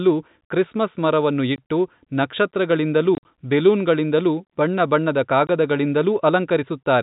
Christmas ಮರವನ್ನು ಇಟ್ಟು ನಕ್ಷತ್ರಗಳಿಂದಲೂ ಬೆಲೂನ್‌ಗಳಿಂದಲೂ ಬಣ್ಣ ಬಣ್ಣದ ಕಾಗದಗಳಿಂದಲೂ ಅಲಂಕರಿಸುತ್ತಾರೆ